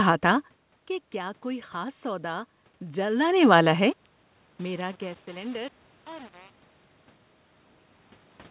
رہا تھا کہ کیا کوئی خاص سودا جلد آنے والا ہے۔ میرا گیس سلنڈر اور میں ایک چھوٹا سا جشن منا سکتے